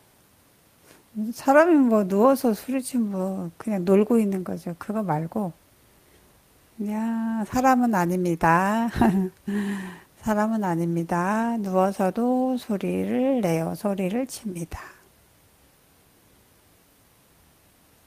사람이 뭐 누워서 소리치면 뭐 그냥 놀고 있는 거죠. 그거 말고 야, 사람은 아닙니다. 사람은 아닙니다. 누워서도 소리를 내요. 소리를 칩니다.